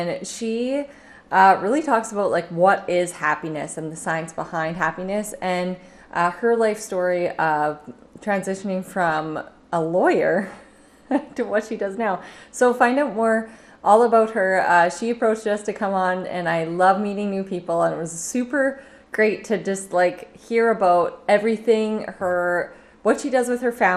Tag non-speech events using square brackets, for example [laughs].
and she uh, really talks about like what is happiness and the science behind happiness and uh, her life story of transitioning from a lawyer [laughs] to what she does now. So find out more all about her. Uh, she approached us to come on, and I love meeting new people, and it was super great to just like hear about everything her what she does with her